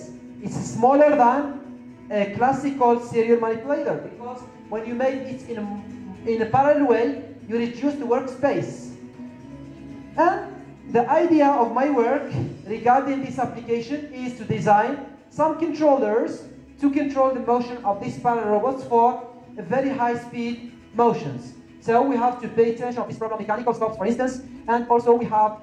It's smaller than a classical serial manipulator because when you make it in a, in a parallel way, you reduce the workspace. And the idea of my work regarding this application is to design some controllers to control the motion of these parallel robots for very high speed motions. So we have to pay attention of this problem, mechanical stops for instance, and also we have